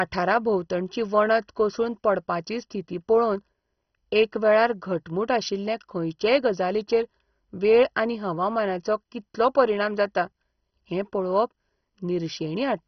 वाठाराभोंवतणची वणत कोसळून पडपाची स्थिती पळोवन, एकवेळार घटमूट आशिल्ले खंयचेय गजालीचेर वेळ आनी हवामानाचो कितलो परिणाम जाता हें पळोवप निरशेणी हाडटा.